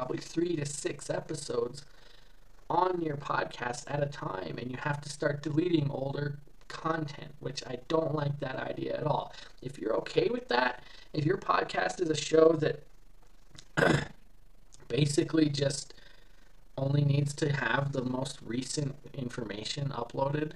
probably three to six episodes on your podcast at a time, and you have to start deleting older content, which I don't like that idea at all. If you're okay with that, if your podcast is a show that basically just only needs to have the most recent information uploaded,